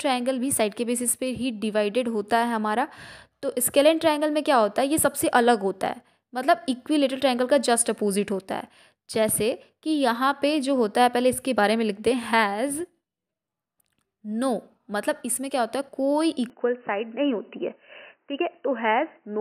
triangle भी side के basis पे ही डिवाइडेड होता है हमारा तो स्केलेन ट्रायंगल में क्या होता है ये सबसे अलग होता है मतलब इक्विलेटरल ट्रायंगल का जस्ट अपोजिट होता है जैसे कि यहाँ पे जो होता है पहले इसके बारे में लिखते हैं हैज़ नो मतलब इसमें क्या होता है कोई इक्वल साइड नहीं होती है ठीक है तो हैज़